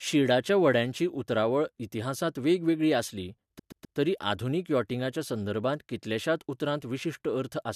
शिडाच्या व्हड्यांची उतरावळ इतिहासांत वेगवेगळी आसली, तरी आधुनीक यॉटिंगाच्या संदर्भांत कितल्याशात उतरांत विशिश्ट अर्थ आसा.